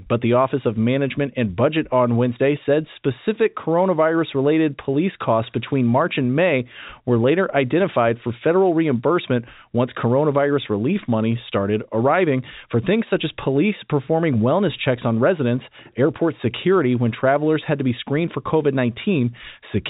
but the Office of Management and Budget on Wednesday said specific coronavirus related police costs between March and May were later identified for federal reimbursement once coronavirus relief money started arriving for things such as police performing wellness checks on residents, airport security when travelers had to be screened for COVID 19,